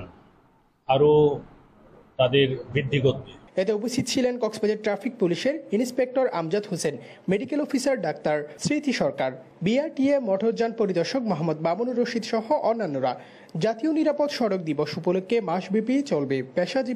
আরও তাদের বৃদ্ধি করতে এতে উপস্থিত ছিলেন কক্সবাজার ট্রাফিক পুলিশের inspector Amjad Hossain medical officer ডাক্তার স্মৃতি সরকার বিআরটিএ মোটরযান পরিদর্শক মোহাম্মদ মামুনুর রশিদ সহ অন্যান্যরা জাতীয় নিরাপদ সড়ক দিবস উপলক্ষে মাসব্যাপী চলবে পেশাজীবী